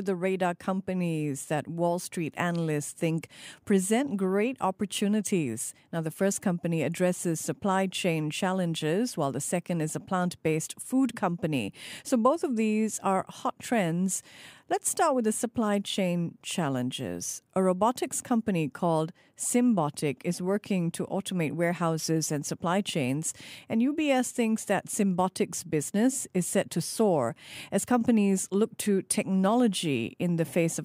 the radar companies that Wall Street analysts think present great opportunities. Now, the first company addresses supply chain challenges, while the second is a plant based food company. So, both of these are hot trends. Let's start with the supply chain challenges. A robotics company called Symbotic is working to automate warehouses and supply chains, and UBS thinks that Symbotic's business is set to soar as companies look to technology in the face of